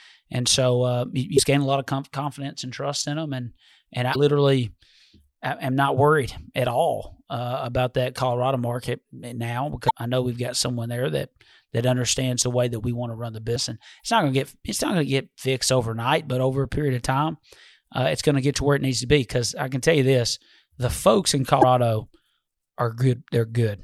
and so uh, you, just gain a lot of confidence and trust in them and and I, literally am not worried at all uh, about that Colorado market now because I know we've got someone there that that understands the way that we want to run the business and it's not going to get it's not going to get fixed overnight but over a period of time uh, it's going to get to where it needs to be because I can tell you this the folks in Colorado are good. They're good.